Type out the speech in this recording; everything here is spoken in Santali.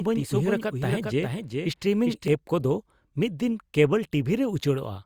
ᱛᱤᱥᱦᱚᱸ ᱵᱟᱹᱧ ᱩᱭᱦᱟᱹᱨ ᱟᱠᱟᱫ ᱛᱟᱦᱮᱸ ᱡᱮ ᱥᱴᱨᱤᱢᱤᱝ ᱮᱹᱯ ᱠᱚᱫᱚ ᱢᱤᱫᱽᱫᱤᱱ ᱠᱮᱵᱚᱞ ᱴᱤᱵᱷᱤᱨᱮ ᱩᱪᱟᱲᱚᱜᱼᱟ ᱾